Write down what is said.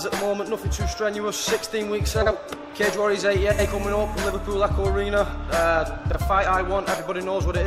at the moment, nothing too strenuous, 16 weeks out. Cage Warriors 88 coming up, Liverpool Echo Arena. Uh, the fight I want, everybody knows what it